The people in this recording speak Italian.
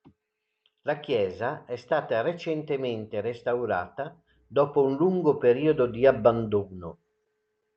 La chiesa è stata recentemente restaurata dopo un lungo periodo di abbandono.